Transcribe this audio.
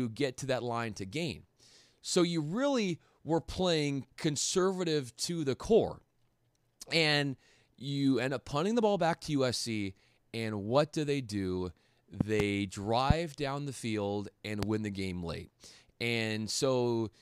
get to that line to gain. So you really were playing conservative to the core. And you end up punting the ball back to USC. And what do they do? They drive down the field and win the game late. And so